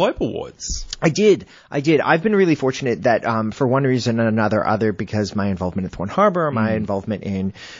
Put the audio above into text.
Globe Awards. I did. I did. I've been really fortunate that um, for one reason or another, other because my involvement at Thorn Harbour, my mm. involvement in